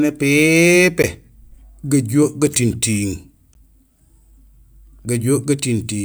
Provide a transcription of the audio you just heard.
pépé; gajuho gatintiiŋ; gajuho gatintiiŋ.